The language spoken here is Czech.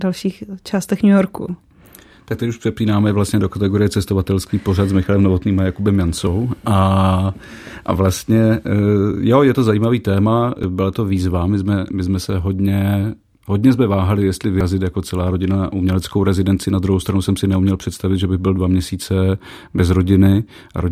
dalších částech New Yorku? Tak teď už přepínáme vlastně do kategorie cestovatelský pořad s Michalem Novotným a Jakubem Jancou. A, a vlastně, eh, jo, je to zajímavý téma, byla to výzva. My jsme, my jsme se hodně Hodně jsme váhali, jestli vyrazit jako celá rodina na uměleckou rezidenci. Na druhou stranu jsem si neuměl představit, že bych byl dva měsíce bez rodiny a